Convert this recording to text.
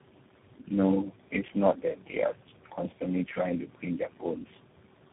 no it's not that they are constantly trying to clean their phones